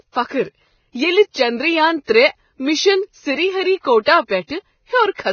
فخر ییٚلہ چندریان ترے مِشن سِری ہری كوٹا پیٹھ ہیوٚر